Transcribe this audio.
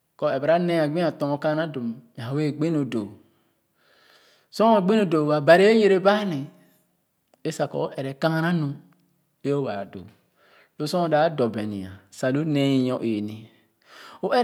kɔ ɛrɛ a nee a gbo a tɔn kaanadum mɛ a wɛɛ gbi nu doo sor o gbi nu doo a Ban é yɛrɛ ba alɛ é sa kɔ o ɛrɛ kaana nu é waa doo gi lo sor o dap dɔ bɛnya sa lu nee i nyor ee-ni o ɛrɛ